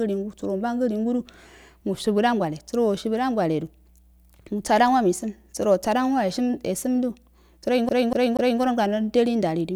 lingu səro womban gə gwale səroubshebudan gweledu musadan wani sum səro wasadan wa eshim esumdu sərogi ngorondano idili ndali